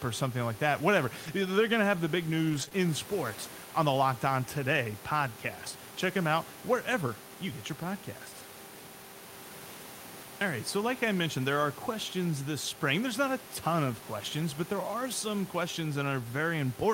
or something like that, whatever. They're going to have the big news in sports on the Locked On Today podcast. Check them out wherever you get your podcasts. All right, so like I mentioned, there are questions this spring. There's not a ton of questions, but there are some questions that are very important,